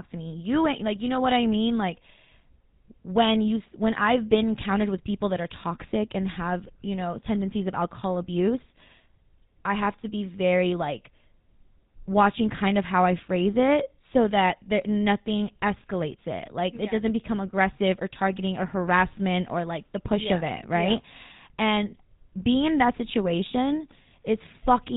to me. You ain't like, you know what I mean?" Like when you when I've been encountered with people that are toxic and have, you know, tendencies of alcohol abuse, I have to be very like watching kind of how I phrase it so that there nothing escalates it. Like yeah. it doesn't become aggressive or targeting or harassment or like the push yeah. of it, right? Yeah. And being in that situation is fucking